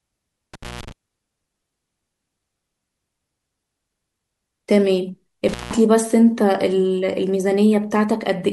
تمام ابعتلي بس انت ال- الميزانية بتاعتك قد